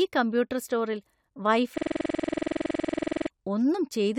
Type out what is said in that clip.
computer സ്റ്റോറിൽ wifi ഒന്നും ചെയ്തു